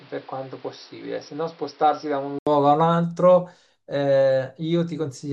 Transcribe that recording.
per quanto possibile, se no spostarsi da un luogo a un altro eh, io ti consiglierei